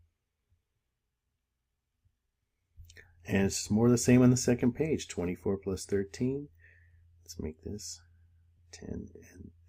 And it's more the same on the second page. 24 plus 13. Let's make this 10 and